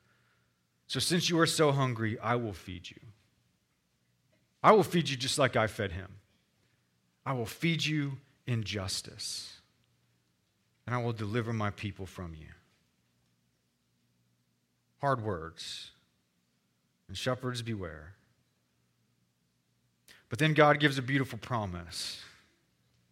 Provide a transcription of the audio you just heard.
So, since you are so hungry, I will feed you. I will feed you just like I fed him. I will feed you in justice, and I will deliver my people from you. Hard words and shepherds beware. But then God gives a beautiful promise.